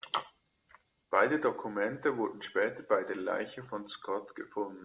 Beide Dokumente wurden später bei der Leiche von Scott gefunden.